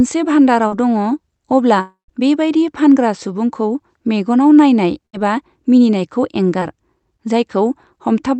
मोनसे भाण्डाराव दङ, अब्ला बेबायदि फानग्रा सुबुंखौ मेगनाव नायनाय एबा मिनिनायखौ एंगार, जायखौ हमथाबबाय